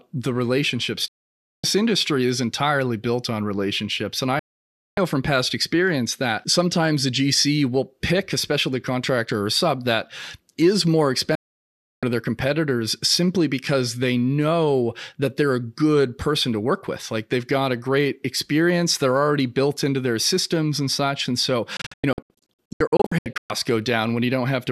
the relationships this industry is entirely built on relationships. And I, know from past experience that sometimes the GC will pick a specialty contractor or sub that is more expensive of their competitors simply because they know that they're a good person to work with. Like they've got a great experience, they're already built into their systems and such. And so, you know, your overhead costs go down when you don't have to